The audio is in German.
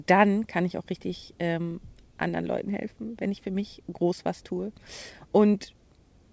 dann kann ich auch richtig ähm, anderen Leuten helfen, wenn ich für mich groß was tue. Und